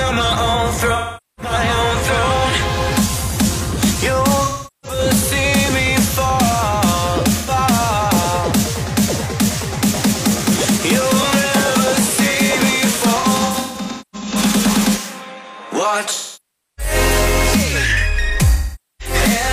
on my own throne.